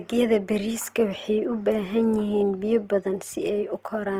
Dalagyada bariiska waxay u baahan yihiin biyo badan si ay u koraan.